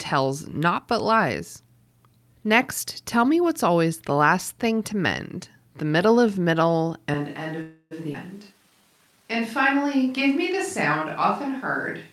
tells naught but lies. Next, tell me what's always the last thing to mend, the middle of middle and end of the end. And finally, give me the sound often heard during the